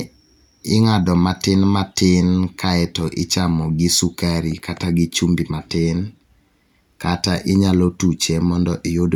ing'ado matin matin kaeto ichamo gi sukari kata gi chumbi matin. Kata inyalo tuche mondo iyud